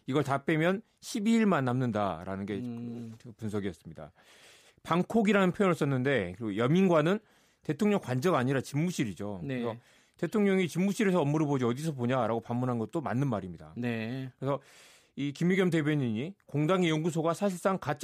이걸 다 빼면 12일만 남는다라는 게 음. 그 분석이었습니다. 방콕이라는 표현을 썼는데 그리고 여민과는 대통령 관저가 아니라 집무실이죠. 네. 그래서 대통령이 집무실에서 업무를 보지 어디서 보냐라고 반문한 것도 맞는 말입니다. 네. 그래서 이 김의겸 대변인이 공당의 연구소가 사실상 가짜